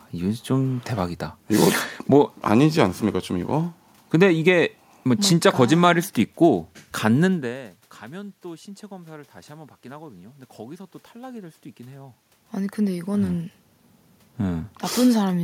이건좀 대박이다. 이거 뭐 아니지 않습니까? 좀 이거. 근데 이게 뭐 그러니까. 진짜 거짓말일 수도 있고 갔는데 가면 또 신체 검사를 다시 한번 받긴 하거든요. 근데 거기서 또 탈락이 될 수도 있긴 해요. 아니 근데 이거는 음. 음. 나쁜 사람이네